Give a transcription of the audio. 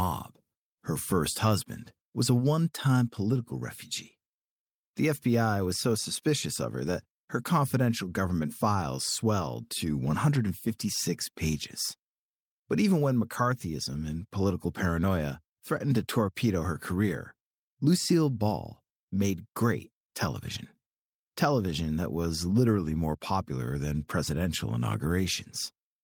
mob. Her first husband was a one time political refugee. The FBI was so suspicious of her that her confidential government files swelled to 156 pages. But even when McCarthyism and political paranoia threatened to torpedo her career, Lucille Ball made great television television that was literally more popular than presidential inaugurations.